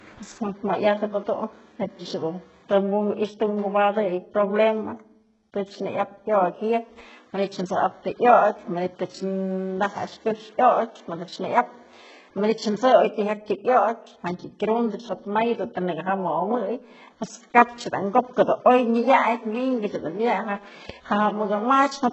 Pues jotmayatëp jedun neyb ëch dun tën wi'ikuix, tën wi'inkubadëyën problema, tëch nayap yokë, manytë t'suap të yokë, manytëch taj a'ax këxë yokë mëdëch nëyap, manytë t'së oy jyak të yokë jan tën krundëch jotmay dun të najtëm myëmëmëy pues kapch da ko'op dun oy myëdak, wi'inkë dun myëdak, ja'a makama